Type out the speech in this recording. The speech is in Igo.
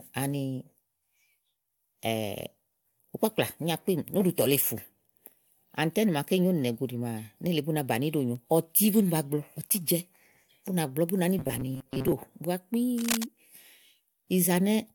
ani ùú kpakplà, ùú nya kpíìm núùɖùtɔ̀ lèe fù ani kɛ́ màa nyo ówò nìnɛ̀guɖi maa, búna bàni íɖò nyo ɔtí búni ba gblɔ, ɔtítuɛ bú nàgblɔ́ bú nàá nì bàni íɖò bua kpíí, ìyìzà nɛ̀